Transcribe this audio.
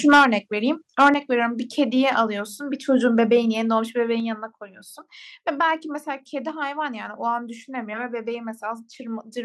şuna örnek vereyim. Örnek veriyorum bir kediyi alıyorsun. Bir çocuğun bebeğini yeni doğmuş bebeğin yanına koyuyorsun. Ve belki mesela kedi hayvan yani o an düşünemiyor ve bebeği mesela çırma-